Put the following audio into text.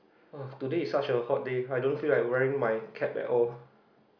!wah! today is such a hot day I don't feel like wearing my cap at all